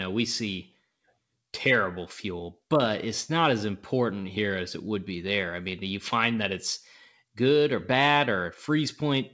know, we see terrible fuel, but it's not as important here as it would be there. I mean, do you find that it's good or bad, or freeze point